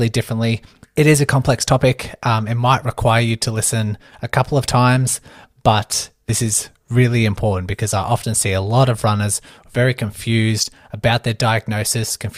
differently. It is a complex topic. Um, it might require you to listen a couple of times, but this is really important because I often see a lot of runners very confused about their diagnosis,